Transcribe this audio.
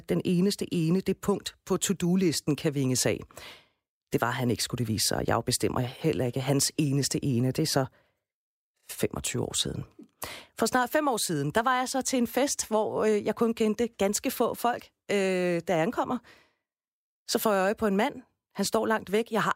den eneste ene, det punkt på to-do-listen kan vinges af. Det var han ikke, skulle det vise sig, jeg bestemmer heller ikke hans eneste ene. Det er så 25 år siden. For snart fem år siden, der var jeg så til en fest, hvor øh, jeg kun kendte ganske få folk, øh, der ankommer. Så får jeg øje på en mand, han står langt væk. Jeg har